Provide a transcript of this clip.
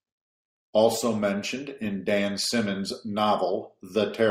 Also mentioned in Dan Simmons' novel, "The